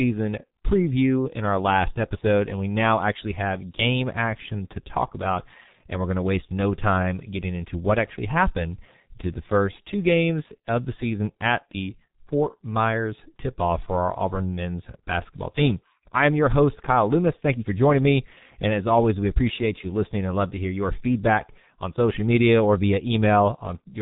season preview in our last episode, and we now actually have game action to talk about. And we're going to waste no time getting into what actually happened to the first two games of the season at the Fort Myers tip off for our Auburn men's basketball team. I am your host, Kyle Loomis. Thank you for joining me. And as always, we appreciate you listening and love to hear your feedback on social media or via email on your